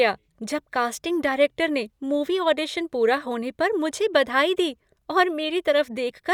गया जब casting director ने मूवी ऑडिशन पूरा होने पर मुझे बधाई दी और मेरी तरफ देखकर